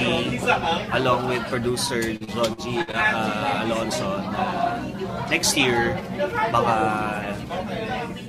Lee, along with producer Zoji uh, ah, ah, Alonso, na next year, baka